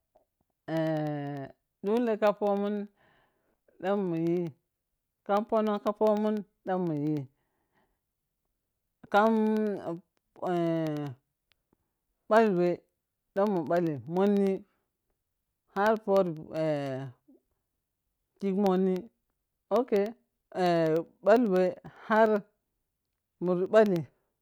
dole ka toman da munyi fanom ka pomun da muayi kam ɓalwe ɗama ɓali monni har fori kek moni ok ɓalwe har muri ɓalei.